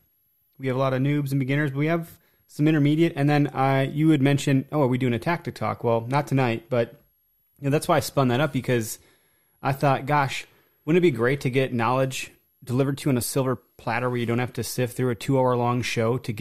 we have a lot of noobs and beginners, but we have some intermediate. And then uh, you would mention, oh, are we doing a tactic talk? Well, not tonight, but you know, that's why I spun that up because I thought, gosh, wouldn't it be great to get knowledge delivered to you on a silver platter where you don't have to sift through a two hour long show to